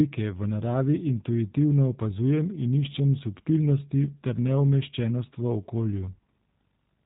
oblike v naravi intuitivno opazujem in iščem subtilnosti ter neumeščenost v okolju.